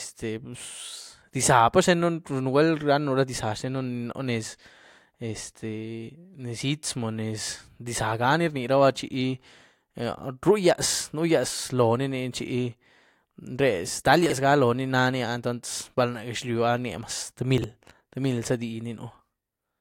este diza pa xteën nugwel ranën ra diza xteën ni nú nez este nez istmo nez, dizaga ni rníera chi nugyiaz-nugyiaz loóni ni chi re ztaliazga loóni nani, entoncs bal na gaxliú náh rníe maz tïé mil, tïé mil za dizh ní nú.